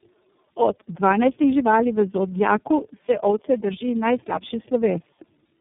Od dvanajstih živali v zodiaku se ovce drži najslabši sloves.